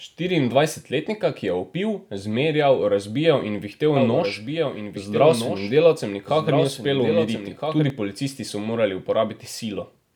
Štiriindvajsetletnika, ki je vpil, zmerjal, razbijal in vihtel nož, zdravstvenim delavcem nikakor ni uspelo umiriti, tudi policisti so morali uporabiti silo.